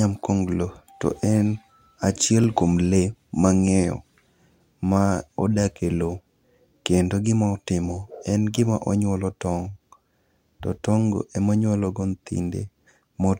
nyam konglo, to en achiel kuom lee mang'eyo ma odak e lo, kendo gimotimo, en gimonyuolo tong' to tong'go emo nyuologo nyithinde